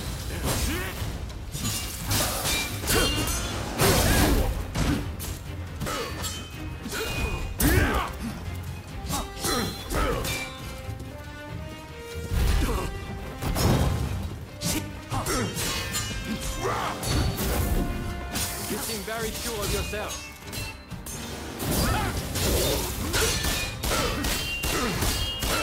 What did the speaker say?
You seem very sure of yourself. Ah!